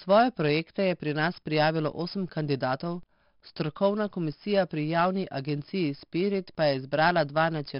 Svoje projekte je pri nas prijavilo osem kandidatov, strokovna komisija pri javni agenciji Spirit pa je izbrala dva